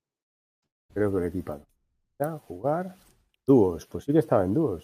Creo que lo he equipado. Ya, jugar. Dúos. Pues sí que estaba en dúos.